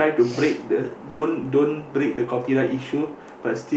try to break the don't don't break the copyright issue but